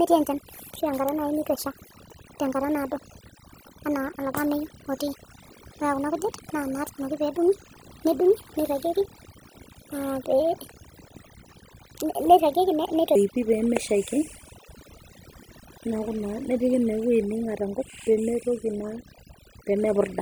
nemetii enchan ashu tenkata naaji neitu eshaa tenkata naado, enaa olapa ameyu otii, ore Kuna kujit naa inaatunoki peedung'i nedung'i neirragieki aa pee aa neirragieki neitoipi peemeshaiki neeku naa nepiki naa ewueji neing'at Enkop peemitoki naa, peemepurda.